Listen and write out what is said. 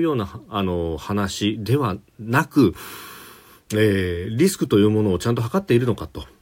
ような、あの、話ではなく、えー、リスクというものをちゃんと測っているのかと